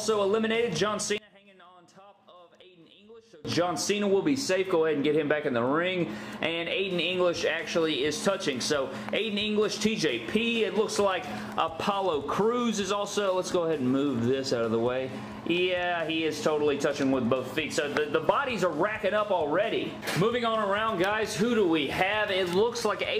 also eliminated. John Cena hanging on top of Aiden English, so John Cena will be safe. Go ahead and get him back in the ring. And Aiden English actually is touching. So Aiden English, TJP. It looks like Apollo Crews is also. Let's go ahead and move this out of the way. Yeah, he is totally touching with both feet. So the, the bodies are racking up already. Moving on around, guys, who do we have? It looks like